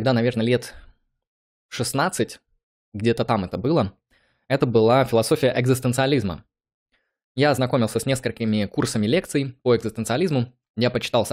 тогда, наверное, лет 16, где-то там это было, это была философия экзистенциализма. Я ознакомился с несколькими курсами лекций по экзистенциализму, я почитал